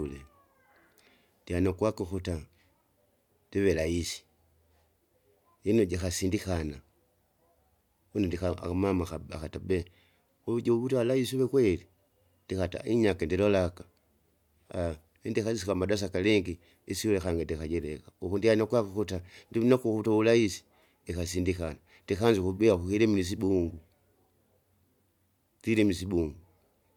ndyanokwako ukuta, ndive raisi, lino jikasindikana, une ndika akamama akaba akata bee, uju wuta raisi uve kweli? ndikata inyake ndilolaka, indeka insika amadarasa kalingi, isyule kangi ndikajileka, ukundyanukava ukuta, ndiunokwa ukuta uvuraisi ikasindikana, ndikanza ukubia ukukilimili isibungu. Ndilime isibungu,